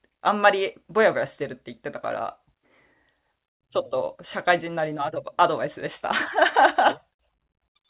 あんまりぼやぼやしてるって言ってたから、ちょっと社会人なりのアドバ、アドバイスでした。